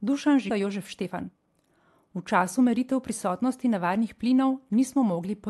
Dušan Jožef Štefan: "V času meritev prisotnosti nevarnih plinov nismo mogli